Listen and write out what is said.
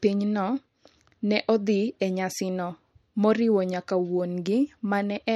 pinyno ne odhi e nyasino, moriwo nyaka wuon - gi ma